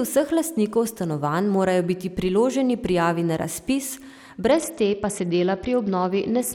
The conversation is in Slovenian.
vseh lastnikov stanovanj morajo biti priloženi prijavi na razpis, brez te pa se dela pri obnovi ne